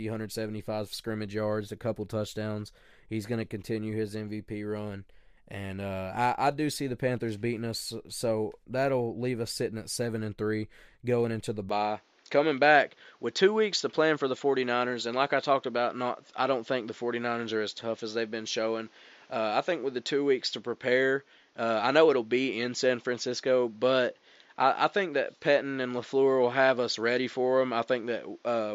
175 scrimmage yards, a couple touchdowns. He's going to continue his MVP run and uh, I, I, do see the Panthers beating us, so that'll leave us sitting at seven and three going into the bye. Coming back with two weeks to plan for the 49ers, and like I talked about, not I don't think the 49ers are as tough as they've been showing. Uh, I think with the two weeks to prepare, uh, I know it'll be in San Francisco, but I, I, think that Pettine and LaFleur will have us ready for them. I think that uh,